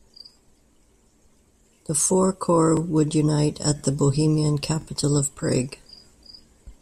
The four corps would unite at the Bohemian capital of Prague.